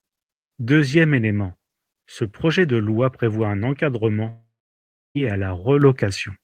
Deuxième élément, ce projet de loi prévoit un encadrement à la relocation.